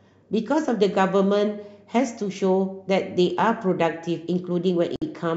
because of the government has to show that they are productive including when it comes